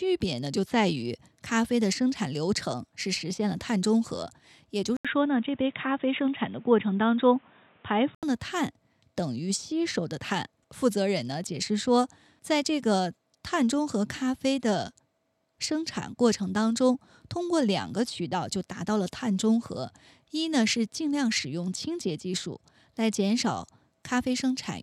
别呢就在于咖啡的生产流程是实现了碳中和。也就是说呢，这杯咖啡生产的过程当中排放的碳等于吸收的碳。负责人呢解释说，在这个碳中和咖啡的。生产过程当中，通过两个渠道就达到了碳中和。一呢是尽量使用清洁技术，来减少咖啡生产